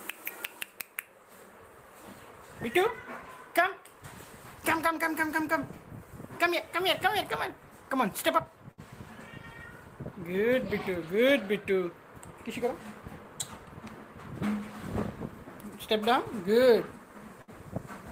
Mitu, come. Come, come, come, come, come, come. Come here, come here, come here, come on. Come on, step up. Good, Bitu, good, Bitu. Kiss Step down, good.